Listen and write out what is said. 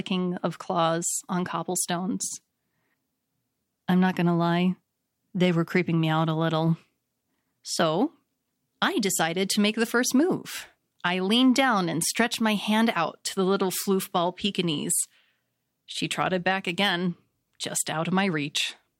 clicking of claws on cobblestones. I'm not going to lie, they were creeping me out a little. So I decided to make the first move. I leaned down and stretched my hand out to the little floofball Pekingese. She trotted back again, just out of my reach.